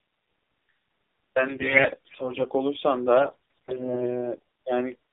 Sen diye soracak olursan da ee, yani